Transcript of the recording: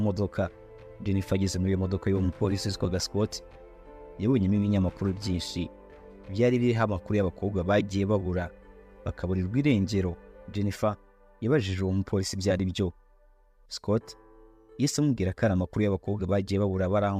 modoka jennifer ageze muri iyo modoka y'umupolisi witwaga scott yabonyemo ibinyamakuru byinshi byari biriho amakuru y'abakobwa bagiye babura bakaburirwa irengero jennifer yabajije uwo mupolisi ibyo ari byo scott yahise amubwira ko ari amakuru y'abakobwa bagiye babura bari aho